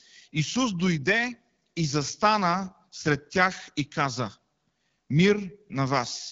Исус дойде и застана сред тях и каза «Мир на вас!»